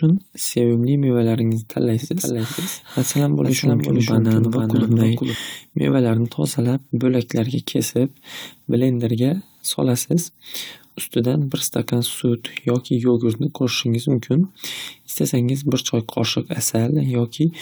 uchun sevimli mevangizni tanlaysiz. Masalan, bo'lishi mumkin banan, qulupnay mevalarni tozalab bo'laklarga kesib, blenderga solasiz. Ustidan bir stakan sut yoki yogurtni qo'shishingiz mumkin. Istasangiz bir choy qoshiq asal yoki